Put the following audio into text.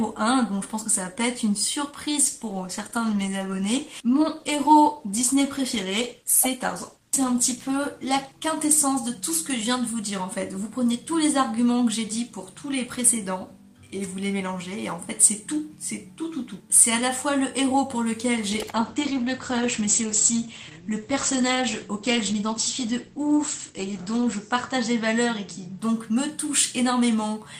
1, dont je pense que ça va peut-être une surprise pour certains de mes abonnés. Mon héros Disney préféré, c'est Tarzan. C'est un petit peu la quintessence de tout ce que je viens de vous dire en fait. Vous prenez tous les arguments que j'ai dit pour tous les précédents et vous les mélangez et en fait c'est tout, c'est tout tout tout. C'est à la fois le héros pour lequel j'ai un terrible crush mais c'est aussi le personnage auquel je m'identifie de ouf et dont je partage des valeurs et qui donc me touche énormément